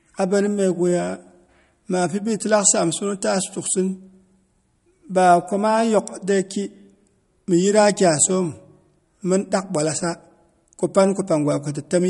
abini meguya maapi bi tilak saam hinu taa tuksin ba ko maa yok de ki mi yina gyasom min dak bwalasa ko panko pangwa ko ti temyi